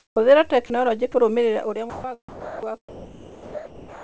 Hũthĩra tekinironjĩ kũrũmĩrĩra ũrĩa mũbango wa